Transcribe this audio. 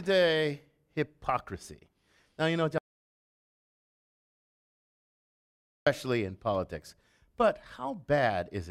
today hypocrisy. Now, you know, John, especially in politics. But how bad is